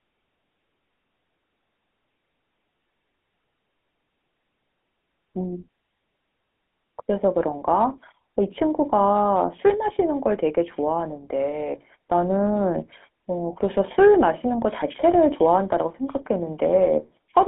음. 그래서 그런가? 어, 이 친구가 술 마시는 걸 되게 좋아하는데 나는 어, 그래서 술 마시는 거 자체를 좋아한다라고 생각했는데